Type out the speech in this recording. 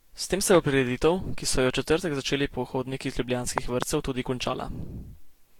S tem se bo prireditev, ki so jo v četrtek začeli pohodniki iz ljubljanskih vrtcev, tudi končala.